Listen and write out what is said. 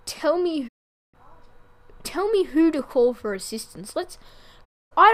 tell me tell me who to call for assistance. Let's, I